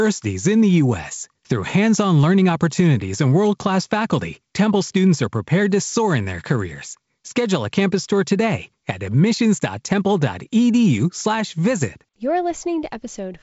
universities in the U.S. Through hands on learning opportunities and world class faculty, Temple students are prepared to soar in their careers. Schedule a campus tour today at admissions.temple.edu/slash visit. You're listening to episode